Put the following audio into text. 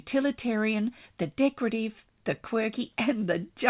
utilitarian, the decorative, the quirky, and the